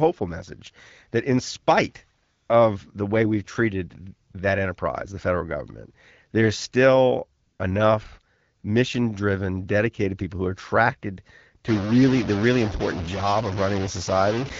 hopeful message that in spite of the way we've treated that enterprise, the federal government, there's still enough mission driven, dedicated people who are attracted to really the really important job of running the society